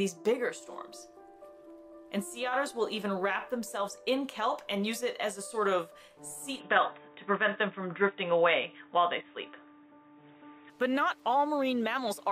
these bigger storms. And sea otters will even wrap themselves in kelp and use it as a sort of seatbelt to prevent them from drifting away while they sleep. But not all marine mammals